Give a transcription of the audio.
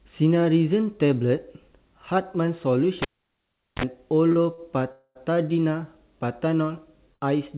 Cinnarizine Tablets Hartman's Solution and Olopatadine Patanol Eyedrop